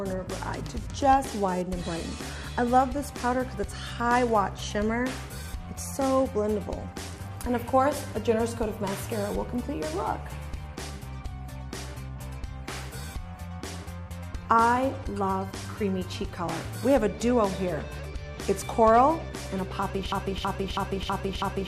corner of the eye to just widen and brighten. I love this powder because it's high watt shimmer. It's so blendable. And of course, a generous coat of mascara will complete your look. I love creamy cheek color. We have a duo here. It's coral and a poppy shade.